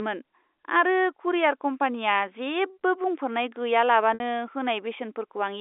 आरो कुरियार कम्पानिया जेबो बुंफोरनाय गैयालाबानो होनाय बेसेनफोरखौ आं